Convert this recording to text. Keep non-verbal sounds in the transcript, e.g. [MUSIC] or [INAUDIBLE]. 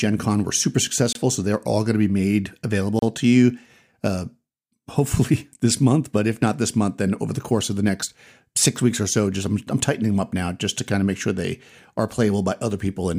Gen Con were super successful, so they're all going to be made available to you. Uh, hopefully [LAUGHS] this month, but if not this month, then over the course of the next six weeks or so. Just I'm, I'm tightening them up now, just to kind of make sure they are playable by other people and